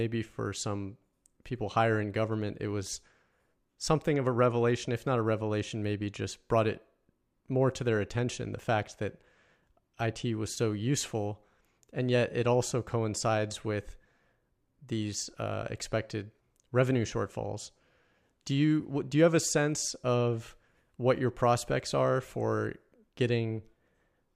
maybe for some people higher in government, it was something of a revelation, if not a revelation, maybe just brought it more to their attention. The fact that IT was so useful, and yet it also coincides with these uh, expected revenue shortfalls. Do you do you have a sense of what your prospects are for getting